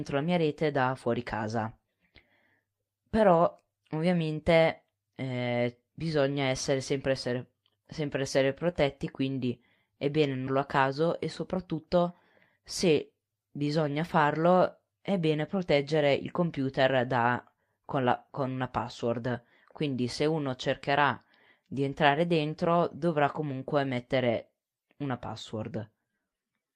la mia rete da fuori casa. Però ovviamente eh, bisogna essere sempre, essere sempre essere protetti, quindi è bene non a caso e soprattutto se bisogna farlo è bene proteggere il computer da, con, la, con una password. Quindi se uno cercherà di entrare dentro dovrà comunque mettere una password.